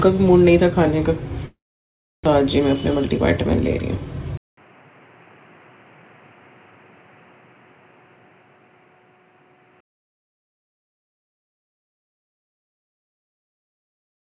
का भी मूड नहीं था खाने का साथ जी मैं अपने मल्टीवाइटामिन ले रही हूँ